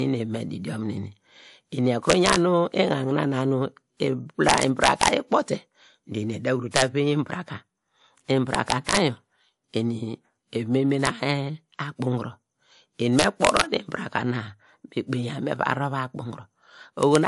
eni eveme di idiom neni, eni ekuru yah enanina na nu ebilainy. Nbraka ikpote dor eni ede kuru ta verve nbraka, nbraka yor eni eva me mene akpunguro, eni me kporum nbraka na, me kpeinya me va towve akpunguro, oho nu